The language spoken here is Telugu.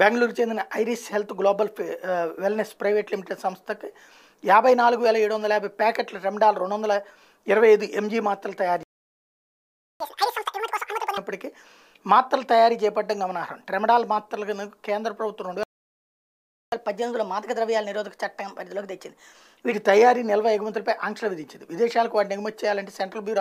బెంగళూరు చెందిన Iris health global wellness private limited సంస్థకి యాభై నాలుగు వేల ఏడు వందల యాభై రెండు రెమ్డాల్ రెండు వందల ఇరవై ఐదు ఎంజీ మాత్రలు తయారు చేసింది ఐరిస్ సంస్థ ఎగుమతి కోసం అనుమతులు పొందినప్పటికీ మాత్రలు తయారీ చేపట్టడం గమనార్హం ట్రెమడాల్ మాత్రలను కేంద్ర ప్రభుత్వం రెండు వేల పద్దెనిమిదిలో మాదక ద్రవ్యాల నిరోధక చట్టం పరిధిలోకి తెచ్చింది వీటి తయారీ నిల్వ ఎగుమతులపై ఆంక్షలు విధించింది విదేశాలకు వాటిని ఎగుమతి చేయాలంటే సెంట్రల్ బ్యూరో